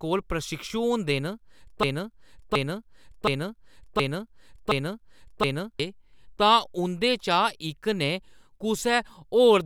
कोल प्रशिक्षु होंदे न, हे तां उंʼदे चा इक ने कुसै होर